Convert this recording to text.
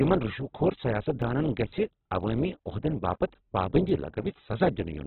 یمن رشوٕ كھور سیاست دانن گژھہِ عوٲمی عہدٕن باپت پابندی لگٲوِتھ سزا دِنہٕ یُن